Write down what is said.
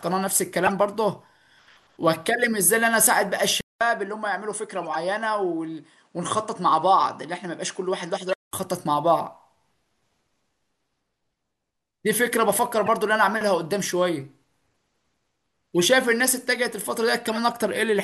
قناه نفس الكلام برضه واتكلم ازاي ان انا اساعد بقى الشباب اللي هم يعملوا فكره معينه وال... ونخطط مع بعض اللي احنا ما يبقاش كل واحد لوحده لا نخطط مع بعض دي فكره بفكر برضو ان انا اعملها قدام شويه وشايف الناس اتجهت الفتره ديت كمان اكتر ايه لحوار